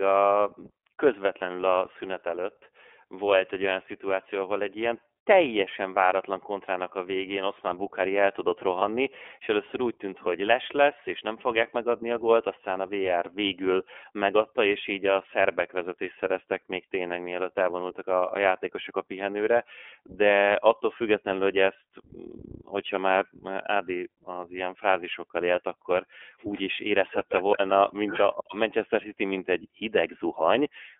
a közvetlenül a szünet előtt volt egy olyan szituáció, ahol egy ilyen teljesen váratlan kontrának a végén Oszmán Bukhari el tudott rohanni, és először úgy tűnt, hogy les lesz, és nem fogják megadni a gólt, aztán a VR végül megadta, és így a szerbek vezetést szereztek még tényleg, mielőtt elvonultak a, a játékosok a pihenőre, de attól függetlenül, hogy ezt, hogyha már Ádi az ilyen frázisokkal élt, akkor úgy is érezhette volna, mint a Manchester City, mint egy hideg zuhany,